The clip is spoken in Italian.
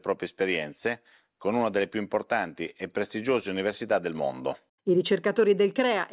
proprie esperienze con una delle più importanti e prestigiose università del mondo. I ricercatori del CREA e